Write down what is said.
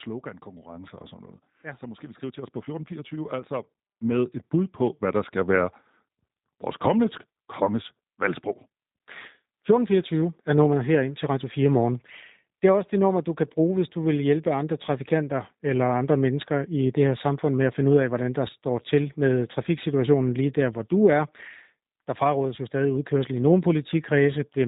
slogan-konkurrencer og sådan noget. Ja. Så måske vi skriver til os på 1424, altså med et bud på, hvad der skal være vores kommende konges valgsprog. 1424 er nummeret herind til Radio 4 morgen. Det er også det nummer, du kan bruge, hvis du vil hjælpe andre trafikanter eller andre mennesker i det her samfund med at finde ud af, hvordan der står til med trafiksituationen lige der, hvor du er. Der frarådes jo stadig udkørsel i nogle politikredse. Det er